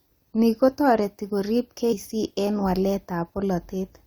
Ni kotoreti korip KEC eng waletab bolatet